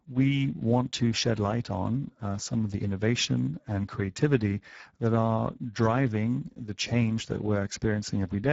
we want to shed light on uh, some of the innovation and creativity that are driving the change that we're experiencing every